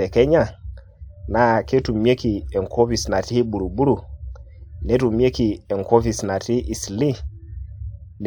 te Kenya, naa ketumieki e nkopis natii Buruburu, netumieki enkopis natii Isilii